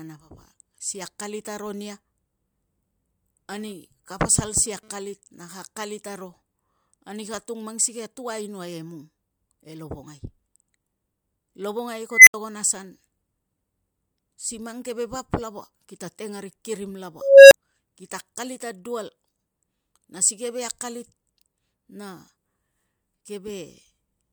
na papa si akalit aro nia ani ka pasal si akalit na ka akalit aro ani ka tung mang sikei a tu ainoai e mung e lovongai. Lovongai togon asan si mang ke vap lava kita teng ari kirim lava, kita akalit adual si keve akalit na keve